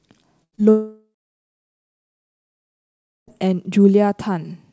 and Julia Tan